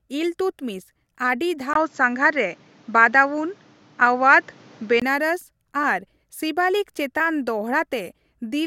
ᱤᱞᱛᱩᱛᱢᱤᱥ ᱟᱹᱰᱤ ᱫᱷᱟᱣ ᱥᱟᱸᱜᱷᱟᱨ ᱨᱮ ᱵᱟᱫᱟᱣᱩᱱ, ᱟᱣᱭᱟᱫᱷ, ᱵᱮᱱᱟᱨᱚᱥ ᱟᱨ ᱥᱤᱵᱟᱞᱤᱠ ᱪᱮᱛᱟᱱ ᱫᱚᱲᱦᱟ ᱛᱮ